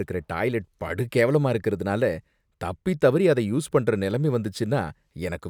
இருக்கற டாய்லட் படு கேவலமா இருக்கறதுனால தப்பி தவறி அதை யூஸ் பண்ற நிலைமை வந்துச்சின்னா எனக்கு